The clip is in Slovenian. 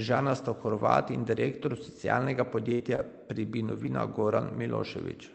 Pridržana sta Horvat in direktor socialnega podjetja Pribinovina Goran Milošević.